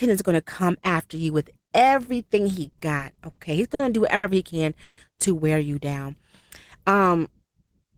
is going to come after you with everything he got. Okay. He's going to do whatever he can to wear you down. Um,